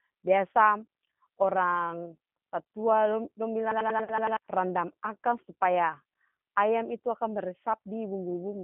biasa orang tatua dong bilang randam akang supaya ayam itu akang meresap dibumbu-bumbu,